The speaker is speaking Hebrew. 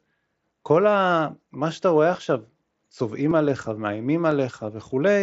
כל ה... מה שאתה רואה עכשיו, צובעים עליך, מאיימים עליך וכולי,